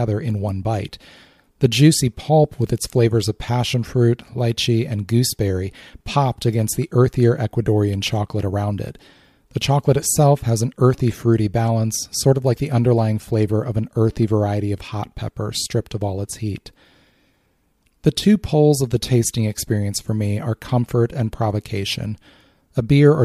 in one bite. The juicy pulp, with its flavors of passion fruit, lychee, and gooseberry, popped against the earthier Ecuadorian chocolate around it. The chocolate itself has an earthy, fruity balance, sort of like the underlying flavor of an earthy variety of hot pepper stripped of all its heat. The two poles of the tasting experience for me are comfort and provocation. A beer or